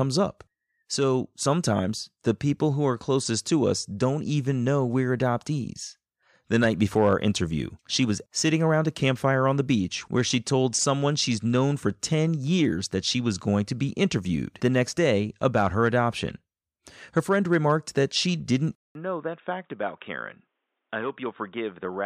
comes up. So sometimes the people who are closest to us don't even know we're adoptees. The night before our interview, she was sitting around a campfire on the beach where she told someone she's known for 10 years that she was going to be interviewed the next day about her adoption. Her friend remarked that she didn't even know that fact about Karen I hope you'll forgive the